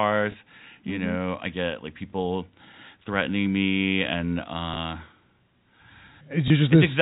cars. You mm-hmm. know, I get like people threatening me, and uh, it's, just it's this...